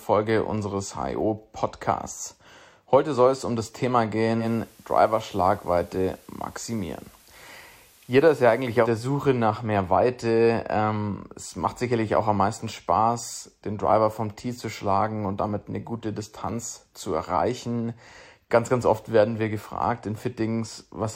Folge unseres HIO Podcasts. Heute soll es um das Thema gehen, Driverschlagweite maximieren. Jeder ist ja eigentlich auf der Suche nach mehr Weite. Ähm, es macht sicherlich auch am meisten Spaß, den Driver vom Tee zu schlagen und damit eine gute Distanz zu erreichen. Ganz, ganz oft werden wir gefragt in Fittings, was